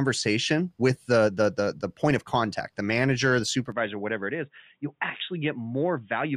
conversation with the, the the the point of contact, the manager, the supervisor, whatever it is, you'll actually get more valuable